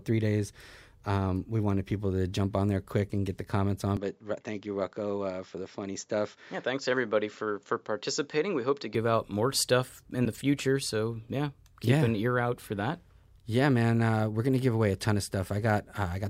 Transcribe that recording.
three days um, we wanted people to jump on there quick and get the comments on. But re- thank you, Rucko, uh, for the funny stuff. Yeah, thanks everybody for for participating. We hope to give out more stuff in the future. So yeah, keep yeah. an ear out for that. Yeah, man, uh, we're gonna give away a ton of stuff. I got uh, I got